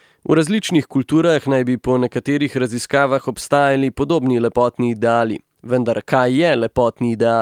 V različnih kulturah naj bi po nekaterih raziskavah obstajali podobni lepotni ideali, vendar kaj je lepotni ideal?